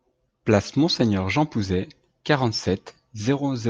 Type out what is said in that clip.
Place Monseigneur Jean Pouzet, quarante-sept, zéro